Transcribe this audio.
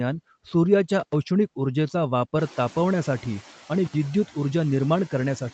सूर्याच्या औष्णिक ऊर्जेचा वापर तापवण्यासाठी आणि विद्युत ऊर्जा निर्माण करण्यासाठी